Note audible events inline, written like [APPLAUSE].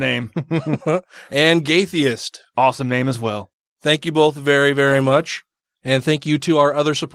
name. [LAUGHS] and Gaytheist. Awesome name as well. Thank you both very, very much. And thank you to our other